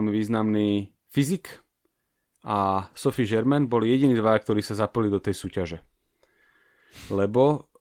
významný fyzik a Sophie Germain boli jediní dva, ktorí sa zapojili do tej súťaže lebo